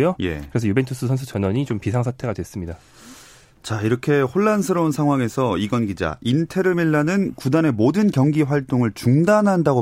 예. 그래서 유벤투스 선수 전원이 좀 비상사태가 됐습니다. 자, 이렇게 혼란스러운 상황에서 이건 기자, 인테르 밀라는 구단의 모든 경기 활동을 중단한다고